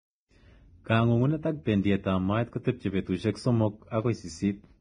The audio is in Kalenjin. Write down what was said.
Kangungunet ak bendietab moet kotebche betusiek somok akoi sisit